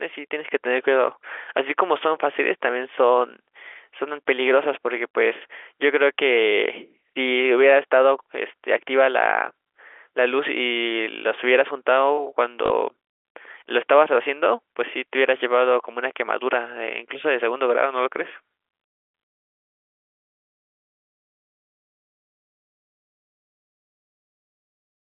sí tienes que tener cuidado. Así como son fáciles, también son, son peligrosas porque pues yo creo que si hubiera estado este, activa la, la luz y los hubieras juntado cuando lo estabas haciendo, pues sí te hubieras llevado como una quemadura, eh, incluso de segundo grado, ¿no lo crees?